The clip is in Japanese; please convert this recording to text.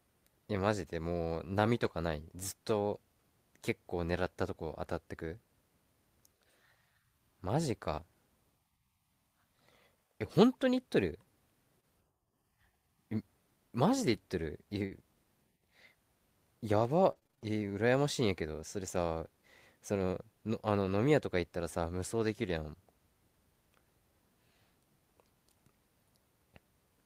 え、マジでもう波とかない。ずっと結構狙ったとこ当たってくマジかえ本当に言っとるえマジで言っとるえやばえ羨ましいんやけどそれさその、のあの飲み屋とか行ったらさ無双できるやん